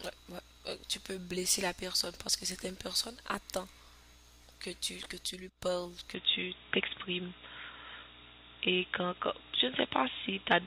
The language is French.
Ouais, ouais, ouais, tu peux blesser la personne parce que certaines personnes attendent que tu, que tu lui parles, que tu t'exprimes. Et quand, quand- je ne sais pas si tu as